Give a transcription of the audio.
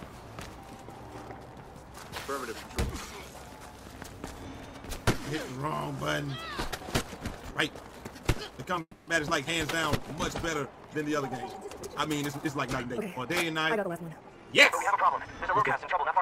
Affirmative. Hit the wrong button. Right. The combat is like hands down much better than the other game. I mean, it's it's like night and day. Okay. Or day and night. I got the last one. Yes. But we have a problem. There's a roadcast in trouble not far from you.